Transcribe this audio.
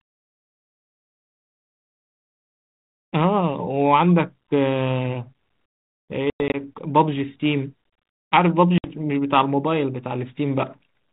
اه وعندك آه ايه بابجي ستيم عارف بابجي مش بتاع الموبايل بتاع الستيم بقى